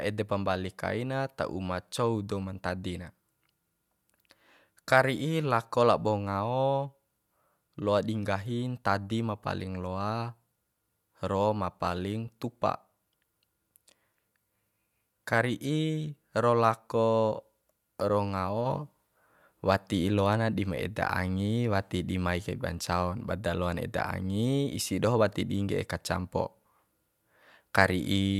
ede pa mbali kai na ta uma cou doumantadi na kari'i lako labo ngao loa di nggahi ntadi ma paling loa ro ma paling tupa kari'i ro lako ro ngao wati di loana dim eda angi wati dimai kai ba ncao ba daloan eda angi isi doho wati di nge'e kacampo kari'i